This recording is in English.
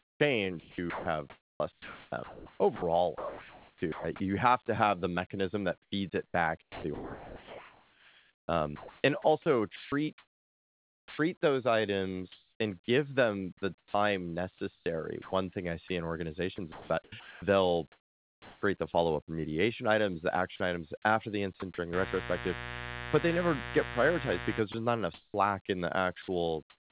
change to have less of them overall. I think too, right? You have to have the mechanism that feeds it back into the organization, um, and also treat treat those items and give them the time necessary. One thing I see in organizations is that they'll create the follow up remediation items, the action items after the incident during the retrospective, but they never get prioritized because there's not enough slack in the actual